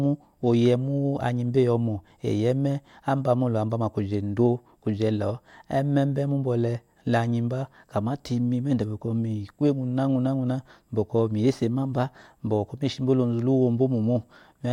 emu iyi emu anyimba iyɔmɔ aba molo aba igye kzo isuelɔ kamete imi yede kuye ngunaguna bɔkɔ miyese maba bɔ mi shibo. lozu luwobo mó mó miyi